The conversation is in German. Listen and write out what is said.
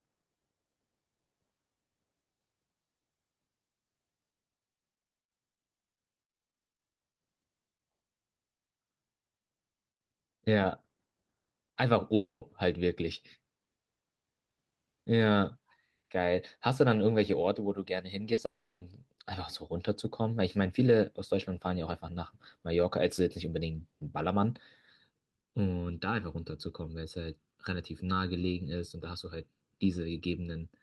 Ja, einfach Urlaub halt wirklich. Ja. Geil. Hast du dann irgendwelche Orte, wo du gerne hingehst, sag um einfach so runterzukommen? Weil ich meine, viele aus Deutschland fahren ja auch einfach nach Mallorca, also jetzt nicht unbedingt ein Ballermann, und da einfach runterzukommen, weil es halt relativ nahe gelegen ist und da hast du halt diese gegebenen,